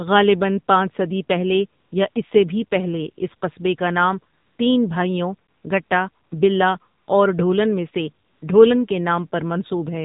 غالبا پانچ صدی پہلے یا اس سے بھی پہلے اس قصبے کا نام تین بھائیوں گٹا، بلا اور ڈھولن میں سے ڈھولن کے نام پر منسوب ہے